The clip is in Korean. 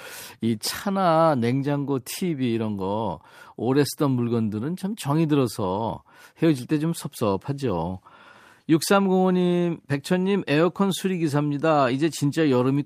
이 차나 냉장고, TV 이런 거 오래 쓰던 물건들은 참 정이 들어서 헤어질 때 좀 섭섭하죠. 6305님, 백천님, 에어컨 수리기사입니다. 이제 진짜 여름이